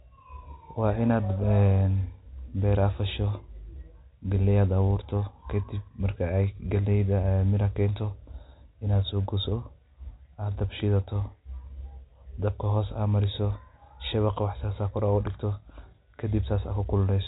Waa inaad beer aad fasho, geleyda aad abuurto, kadib marka ay geleyda miro keento, in aad soo goyso, aad dab shidato, dabka hoos aad mariso, shabakh iyo wax saas ah kor ugadigto. Kadib saas aad ku kululeyso